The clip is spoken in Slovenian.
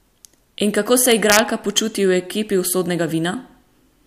In kako se igralka počuti v ekipi Usodnega vina?